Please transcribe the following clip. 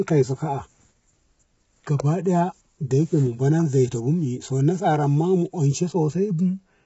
kaiso ka`a gabaɗaya dayyake mu banan zei ta bu so nasaran ma mu unshe sosai bu